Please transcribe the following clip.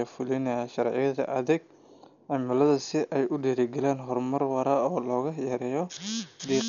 fulinaya sharciyada aagagga cimilada si ay u dhiirigeliyaan horumar waara oo loo yareeyo qiiqa